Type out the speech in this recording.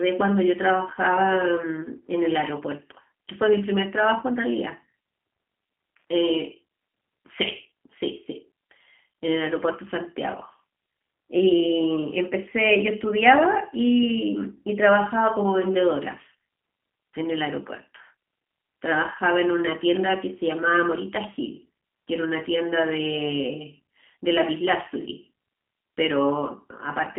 cuando yo trabajaba mm, en el aeropuerto, que fue mi primer trabajo en realidad. Eh, sí, sí, sí, en el aeropuerto Santiago. Y empecé, yo estudiaba y, y trabajaba como vendedora en el aeropuerto. Trabajaba en una tienda que se llamaba Morita Gil, que era una tienda de, de lapislázuli, pero aparte